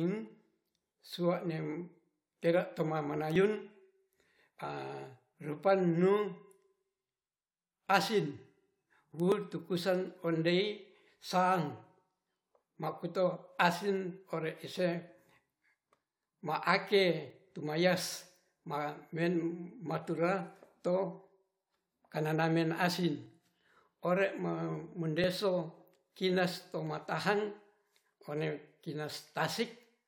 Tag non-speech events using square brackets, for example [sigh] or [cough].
suanem tera tomam manayem [hesitation] rupa' nu asin wutukusang ondi sang makuto asin ore ise ma'ake tumayas ma menmatura to kananamen asin ore me-medeso kinas tomatahang one kinas tasik